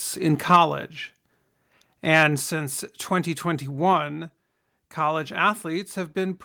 in college. And since 2021, college athletes have been